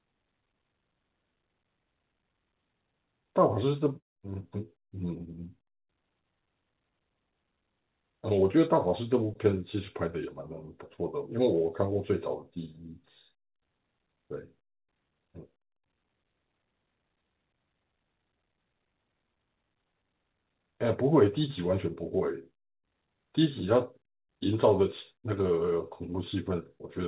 但我是这，嗯嗯嗯。嗯嗯，我觉得《大法师》这部片子其实拍的也蛮不错的，因为我看过最早的第一集。对，嗯，哎，不会，第一集完全不会。第一集它营造的气那个恐怖气氛，我觉得